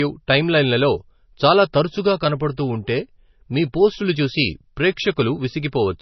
టైమ్లైన్లలో చాలా తరచుగా కనపడుతూ ఉంటే, మీ పోస్టులు చూసి ప్రేక్షకులు విసిగిపోవచ్చు.